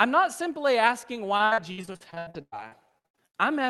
I'm not simply asking why Jesus had to die, I'm